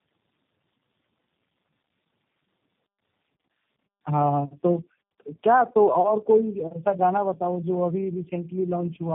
हाँ तो क्या तो और कोई ऐसा गाना बताओ जो अभी रिसेंटली लॉन्च हुआ